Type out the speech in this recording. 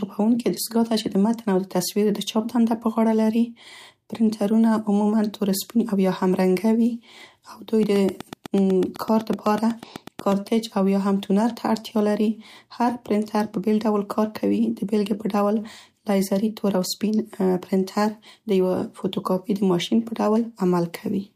چاپونکي دستګاه ده چې د متن او د تصویر د چاپ دنده په غاړه لري. پرینترونه عموماً تور او سپین او یا هم رنګه وي، دوی د کار د پاره کارتریج یا هم تونر ته اړتیا لري. هر پرینتر په بیل ډول کار کوي، د بیلګې په ډول لایزري تور او سپین پرینتر د یوه فوتو کاپي د ماشین په ډول عمل کوي.